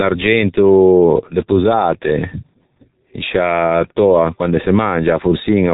l'argento de posate in sciâ töa quande se mangia, a forçiña